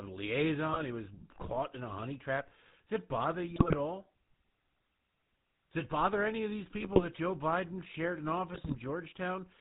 liaison. He was caught in a honey trap. Does it bother you at all? Does it bother any of these people that Joe Biden shared an office in Georgetown